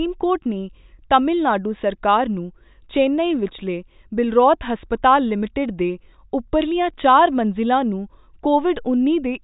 court ਨੇ ਤਮਿਲ ਨਾਡੂ ਸਰਕਾਰ ਨੂੰ ਚੇਨਈ ਵਿਚਲੇ ਬਿੱਲਰੋਥ ਹਸਪਤਾਲ ਲਿਮਟਿਡ ਦੇ ਉਪਰਲੀਆਂ ਚਾਰ ਮੰਜ਼ਿਲਾ ਨੂੰ ਕੋਵਿਡ ਉੱਨੀ ਦੇ